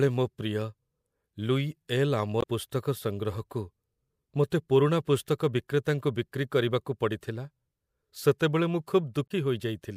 ମୋ ପ୍ରିୟ Louis L'Amour ପୁସ୍ତକ ସଂଗ୍ରହକୁ ମୋତେ ପୁରୁଣା ପୁସ୍ତକ ବିକ୍ରେତାଙ୍କୁ ବିକ୍ରି କରିବାକୁ ପଡ଼ିଥିଲା, ସେତେବେଳେ ମୁଁ ଖୁବ୍ ଦୁଃଖୀ ହୋଇଯାଇଥିଲି।